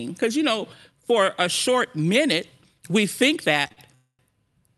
Because, you know, for a short minute, we think that